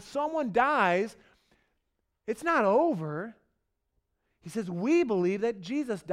someone dies, it's not over. He says, We believe that Jesus